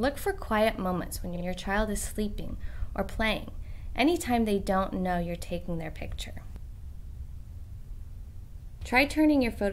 Look for quiet moments when your child is sleeping or playing, anytime they don't know you're taking their picture. Try turning your photos